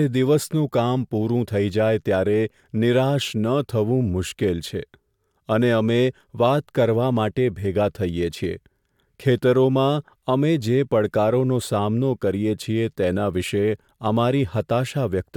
દિવસનું કામ પૂરું થઈ જાય ત્યારે નિરાશ ન થવું મુશ્કેલ છે, અને અમે વાત કરવા માટે ભેગા થઈએ છીએ, ખેતરોમાં અમે જે પડકારોનો સામનો કરીએ છીએ તેના વિશે અમારી હતાશા વ્યક્ત